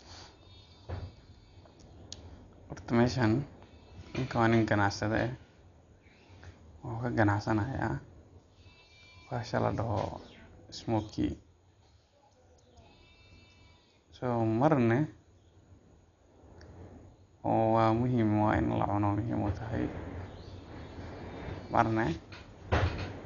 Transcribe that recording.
Horta meeshan, ninkan waa nin ganacsada eh, wuxuu ka ganac sani haaya bahasha ladoho Smokie ,marna waa muhiim in la cuno, marna